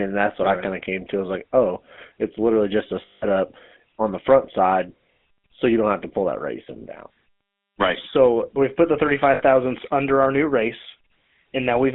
mean. That's what right. I kind of came to. I was like, oh, it's literally just a setup on the front side, so you don't have to pull that race in and Right. So we've put the thirty five thousandths under our new race, and now we've